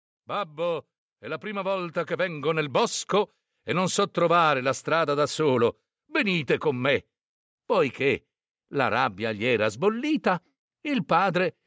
Babbo, è la prima volta che vengo nel bosco e non so trovare la strada da solo. Venite con me. Poiché la rabbia gli era sbollita, il padre